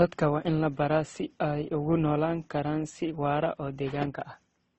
Dadka waa in la baraa sida ay ugu noolaan karaan si waara oo deegaanka ah.